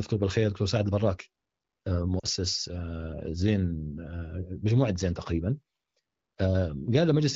يذكره بالخير دكتور سعد البراك مؤسس زين مجموعه زين تقريبا قال لمجلس